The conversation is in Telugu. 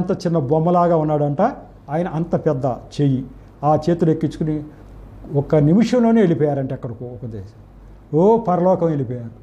అంత చిన్న బొమ్మలాగా ఉన్నాడంట ఆయన అంత పెద్ద చెయ్యి ఆ చేతులు ఎక్కించుకుని ఒక్క నిమిషంలోనే వెళ్ళిపోయారంటే అక్కడ ఒక దేశం ఓ పరలోకం వెళ్ళిపోయారు